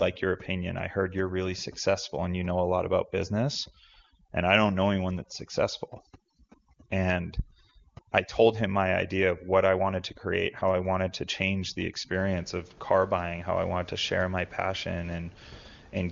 like your opinion. I heard you're really successful and you know a lot about business, and I don't know anyone that's successful." And I told him my idea of what I wanted to create, how I wanted to change the experience of car buying, how I wanted to share my passion and and